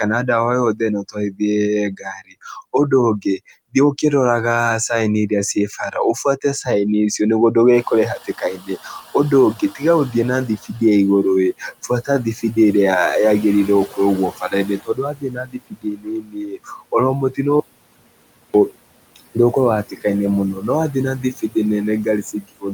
kana ndawa yothe, na ũtwarithie ngari. Ũndũ ũngĩ, thiĩ ũkĩroraga caĩni irĩa ciĩ bata. Ũbuate caĩni icio, nĩguo ndũgekore hatĩka-inĩ. Ũndũ ũngĩ, tiga gũthiĩ na thibindi ya igũrũ ĩĩ. Buata thibindi ĩrĩa yagĩrĩirwo gũkoragwo bara-inĩ. Tondũ wathiĩ na thibindi nini ĩĩ, ona mũtino ndũgũkorwo hatĩka-inĩ mũno. No wathiĩ na thibindi nene ngari cingĩgũthana